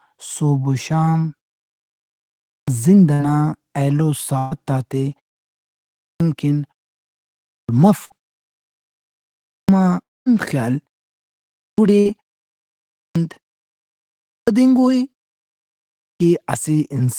صحب و شام، زند ئنا ایلو ساعتات ئے کننگ کن مف نما انت خیال اوڑے زند ہمووڑتدینگواے کہ اسہ انسان